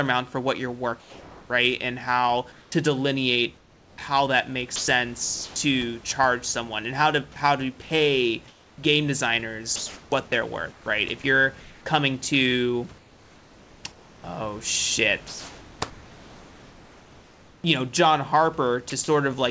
amount for what you're working on, right? And how to delineate how that makes sense to charge someone and how to how to pay game designers what they're worth, right? If you're coming to oh shit you know John Harper to sort of